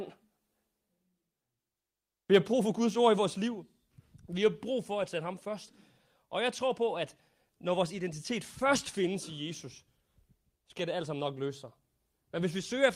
Vi har brug for Guds ord i vores liv. Vi har brug for at sætte ham først. Og jeg tror på, at når vores identitet først findes i Jesus, skal det alt sammen nok løse sig. Men hvis vi søger efter